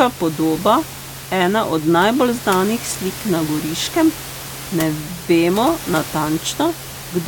podoba ena od najbolj znanih slik na Goriškem, ne vemo natančno, kdo